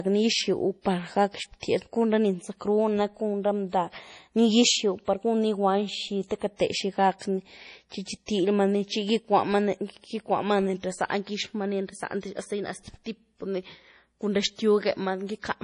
ni izhiu par gac' xtíez maa, cun ra ni zac' ru na, cun ra mdag ni gyízhiu par gun ni gwaun xii te queity te chi gac' ni chi chitilymaa ni. chi icwuamaa lanyí icwuamaan entre záhn, quizhmaa entre záhn hasta inas tíep'-tíep' ni cun ra xtyugemaa rcamaa